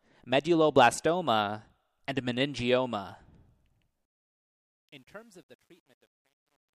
medulloblastoma, and meningioma. In terms of the treatment of